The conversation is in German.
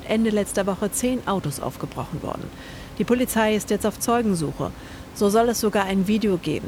Ende letzter Woche zehn Autos aufgebrochen worden. Die Polizei ist jetzt auf Zeugensuche. So soll es sogar ein Video geben